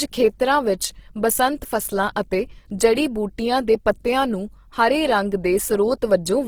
ਖੇਤਰਾਂ ਵਿੱਚ, ਬਸੰਤ ਫ਼ਸਲਾਂ ਅਤੇ ਜੜੀ ਬੂਟੀਆਂ ਦੇ ਪੱਤਿਆਂ ਨੂੰ ਹਰੇ ਰੰਗ ਦੇ ਸਰੋਤ ਵਜੋਂ